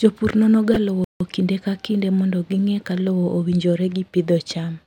Jopur nonoga lowo kinde ka kinde mondo ging'e ka lowo owinjore gi pidho cham.